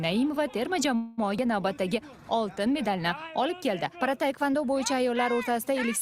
naimova terma jamoaga navbatdagi oltin medalni olib keldi para bo'yicha ayollar o'rtasida